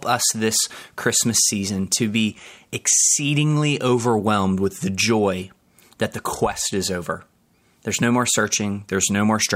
us this Christmas season to be exceedingly overwhelmed with the joy that the quest is over. There's no more searching, there's no more